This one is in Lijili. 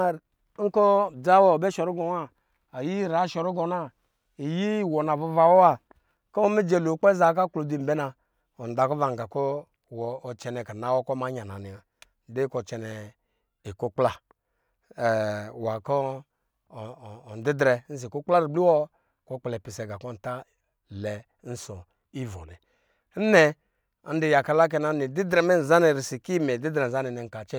nkɔ nɔ dza wɔ bɛ sɔrugɔ iyi iwɔ navuva wɔ wa kɔ nɔ mijɛ lo akpɛ zaa aklodzi anbɛ na wɔ daku va la ga kina wɔ kɔ ɔ ma yan a nɛ wa nyin kɔ ɔ cɛnɛ iku kpla kɔ ɔ didrɛ ɔsɔ ikukpl a ribli wɔ kɔ ɔ kpɛlɛ pisɛ nga kɔ ɔ lɛ ɔsɔ ivɔ nɛ ndɔ yaka la kɛ na risi kɔ imɛ didrɛ izanɛ nɛ nka cɛ